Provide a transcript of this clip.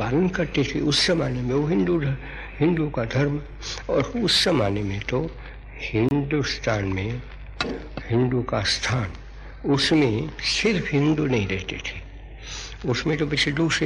पालन करते थे उस जमाने में वो हिंदू हिंदू का धर्म और उस जमाने में तो हिंदुस्तान में हिंदू का स्थान उसमें सिर्फ हिंदू नहीं रहते थे उसमें तो पिछले दूसरे